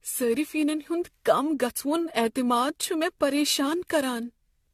صٲرفینن ہنٛد کم گژھوُن اعتماد چھُ مےٚ پریشان کران۔